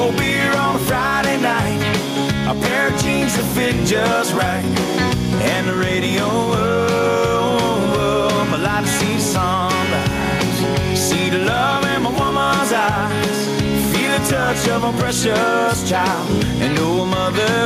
beer on a Friday night, a pair of jeans that fit just right, and the radio oh, oh, oh, a oh, lot Touch of a precious child and oh, a mother's